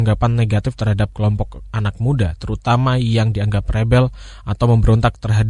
anggapan negatif terhadap kelompok anak muda, terutama yang dianggap rebel atau memberontak terhadap